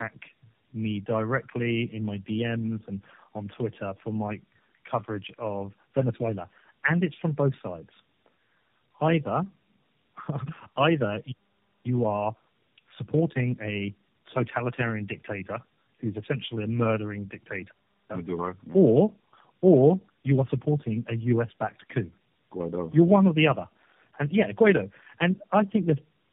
attack me directly in my DMs and on Twitter for my coverage of Venezuela. And it's from both sides. Either either you are supporting a totalitarian dictator who's essentially a murdering dictator. Maduro. Yeah. Or or you are supporting a US backed coup. Guaido. You're one or the other. And yeah, Guaido. And I think there's